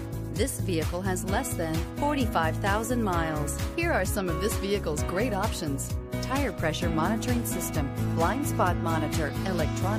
This vehicle has less than 45,000 miles. Here are some of this vehicle's great options. Tire pressure monitoring system, blind spot monitor, electronic